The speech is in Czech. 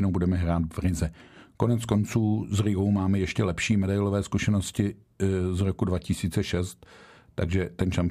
budeme hrát v Rize. Konec konců s Rigou máme ještě lepší medailové zkušenosti eh, z roku 2006, takže ten